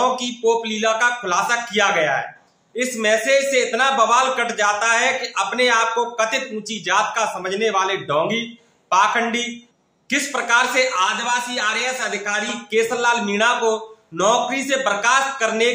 की पोप लीला का खुलासा किया गया है इस मैसेज से इतना बवाल कट जाता है कि अपने आप को कथित ऊंची जात का समझने वाले डोंगी पाखंडी किस प्रकार से आदिवासी एस अधिकारी केसरलाल मीणा को नौकरी से बर्खास्त करने